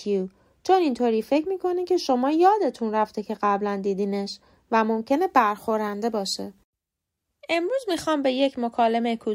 you چون اینطوری فکر میکنین که شما یادتون رفته که قبلا دیدینش و ممکنه برخورنده باشه. امروز میخوام به یک مکالمه